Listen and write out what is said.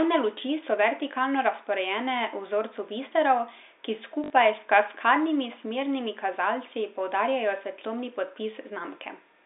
luči so vertikalno razporejene v vzorcu biserov, ki skupaj s kaskadnimi smernimi kazalci poudarjajo svetlobni podpis znamke.